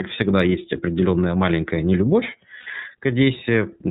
как всегда, есть определенная маленькая нелюбовь к Одессе,